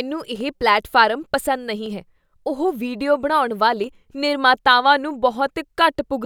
ਮੈਨੂੰ ਇਹ ਪਲੇਟਫਾਰਮ ਪਸੰਦ ਨਹੀਂ ਹੈ। ਉਹ ਵੀਡੀਓ ਬਣਾਉਣ ਵਾਲੇ ਨਿਰਮਾਤਾਵਾਂ ਨੂੰ ਬਹੁਤ ਘੱਟ